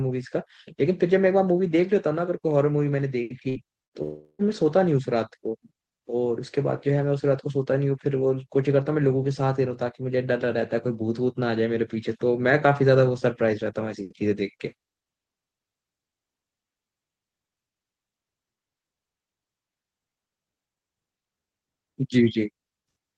movies का लेकिन फिर जब मैं एक बार मूवी देख लेता हूँ ना अगर कोई हॉरर मूवी मैंने देख ली तो फिर मैं सोता नहीं उस रात को और उसके बाद जो है मैं उस रात को सोता नहीं हूँ फिर वो कोशिश करता हूँ मैं लोगों के साथ ही रहूँ ताकि मुझे डर डर रहता है कोई भूत भूत ना आ जाए मेरे पीछे तो मैं काफी ज्यादा वो सरप्राइज रहता हूँ ऐसी चीजें देख के जी जी